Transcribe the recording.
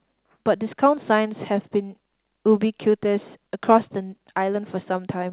but discount signs have been ubiquitous across the island for some time